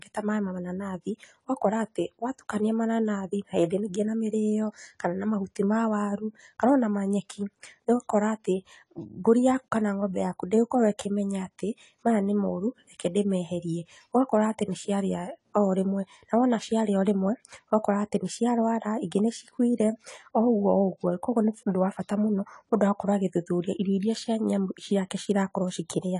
ta mamananathi, ũgakora atĩ, watukania mananathi narĩngĩ na mĩrĩo, kana na mahuti ma waru, kanona ma nyeki, nĩũgũkora, atĩ mbũri kana ng'ombe yaku ndĩgũkorwo ĩkĩmenya atĩ maya nĩ moru, reke ndĩmeherie, ũgakora atĩ nĩciarĩa orĩmwe, nawona ciarĩa orĩmwe, ũgakora atĩ nĩciarwara, ingĩ nĩcikuire, oũguo oũguo, koguo nĩũndũ wa bata mũno mũndũ agakorwo agĩthuthuria irio iria cia nyamũ ciake cirakorwo cikĩrĩa.